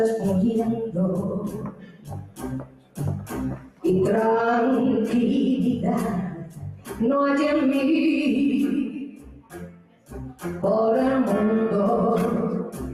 muriendo y tranquilidad no hay en mí